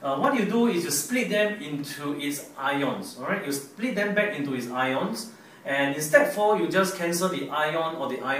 Uh, what you do is you split them into its ions, alright? You split them back into its ions, and in step 4, you just cancel the ion or the